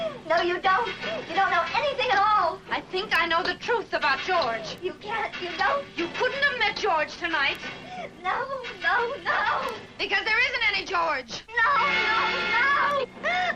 No, you don't. You don't know anything at all. I think I know the truth about George. You can't. You don't. You couldn't have met George tonight. No, no, no. Because there isn't any George. No, no, no.